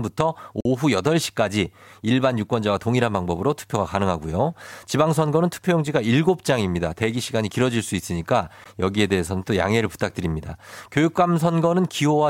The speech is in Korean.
30분부터 오후 8시까지 일반 유권자와 동일한 방법으로 투표가 가능하고요. 지방선거는 투표용지가 7장입니다. 대기 시간이 길어질 수 있으니까 여기에 대해서는 또 양해를 부탁드립니다. 교육감 선거는 기호와